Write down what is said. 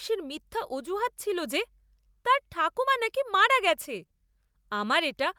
মিথ্যা অজুহাত ছিল যে তার ঠাকুমা নাকি মারা গেছে, আমার এটা